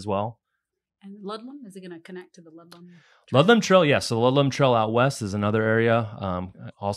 as well. And Ludlam, is it going to connect to the Ludlam? Trail? Ludlam Trail, yes. Yeah. So the Ludlam Trail out west is another area, um, also